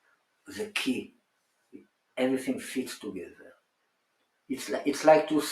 the key. Everything fits together. It's like, it's like to